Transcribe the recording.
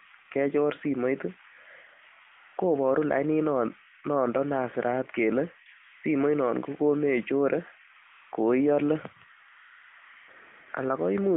kechor simoit, koburo laininondon nan sirat kole simoit non kogomechore koiale, ala koimuch